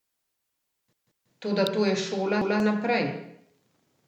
Toda to je šola za naprej.